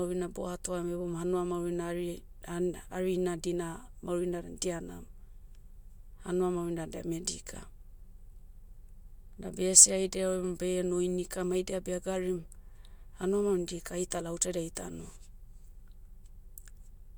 maurina boatoam heboum hanua maurina hari, hana- hari ina dina, maurina dan dia namo. Hanua maurina deme dika. Da bese aida erom, baie no inika ma idia beh egarim, hanua maurin dika aitala outside aita noh.